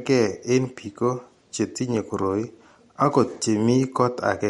eng' biko che tinye koroi akot che mi kot